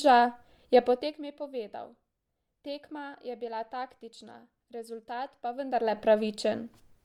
je po tekmi povedal: 'Tekma je bila taktična, rezultat pa vendarle pravičen.